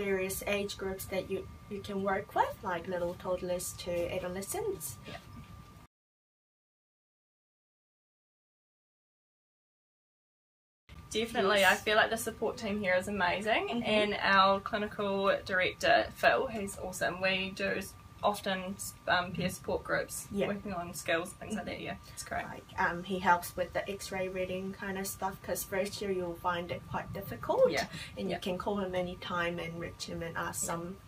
various age groups that you, you can work with, like little toddlers to adolescents. Yeah. Definitely, yes. I feel like the support team here is amazing, mm -hmm. and our clinical director Phil, he's awesome. We do often um, peer support groups yeah. working on skills, things like that. Yeah, that's correct. Like, um, he helps with the X-ray reading kind of stuff because first year you'll find it quite difficult. Yeah, and yeah. you can call him any time and reach him and ask yeah. some